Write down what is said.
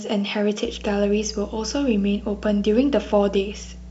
and heritage galleries will also remain open during the four days